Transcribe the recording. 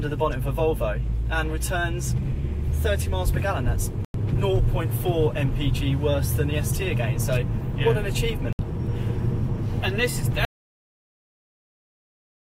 under the bonnet of a Volvo and returns 30 miles per gallon. That's 0.4 mpg worse than the ST again. So yeah. what an achievement! and this is that's